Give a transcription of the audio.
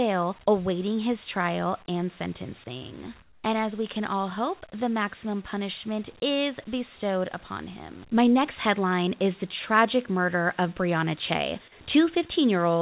bail, awaiting his trial and sentencing and as we can all hope, the maximum punishment is bestowed upon him. My next headline is the tragic murder of Brianna Ghey. Two 15 year olds,